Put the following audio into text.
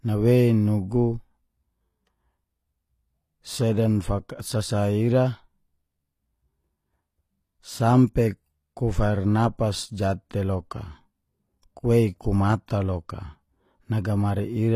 Nawei nugu sedan fakasa sai ira sampe ku farnapas jatei loka, kuwei ku mata loka. Nagamari ira